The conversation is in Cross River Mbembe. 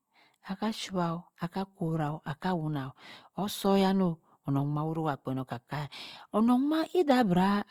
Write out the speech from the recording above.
aka shuao aka korah o aka wuna o osoyana onong duma oruhi akpien oka ka eh onong duma idah abirah